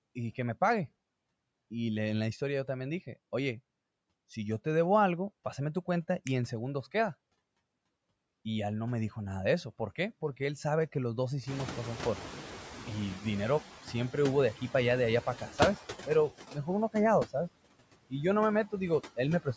y que me pague. Y en la historia yo también dije, oye, si yo te debo algo, pásame tu cuenta y en segundos queda. Y él no me dijo nada de eso. ¿Por qué? Porque él sabe que los dos hicimos cosas por... Y dinero siempre hubo de aquí para allá, de allá para acá, ¿sabes? Pero mejor uno callado, ¿sabes? Y yo no me meto, digo, él me prestó